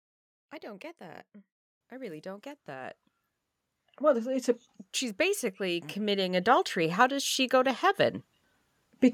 I don't get that. I really don't get that. Well, it's a. She's basically mm. committing adultery. How does she go to heaven?